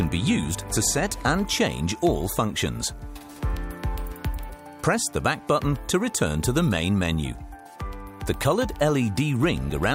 can be used to set and change all functions. Press the back button to return to the main menu. The coloured LED ring around